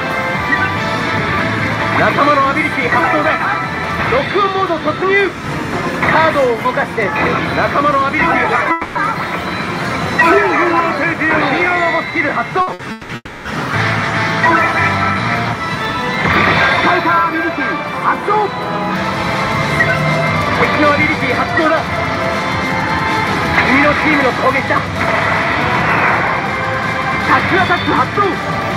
仲間のアビリティ発動だロックオンモード突入カードを動かして仲間のアビリティ発ヒーローのスキル発動沖縄リリティ発動だ君のチームの攻撃だタックアタック発動